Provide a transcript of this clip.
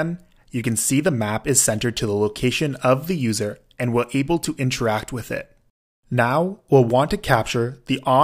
you can see the map is centered to the location of the user and we're able to interact with it. Now, we'll want to capture the on